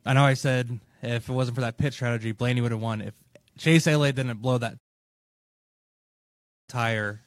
I know I said if it wasn't for that pitch strategy, Blaney would have won. If Chase Elliott didn't blow that tire